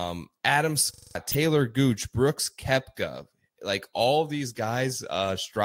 Adam Scott, Taylor Gooch, Brooks Koepka. Like all of these guys, uh, Straka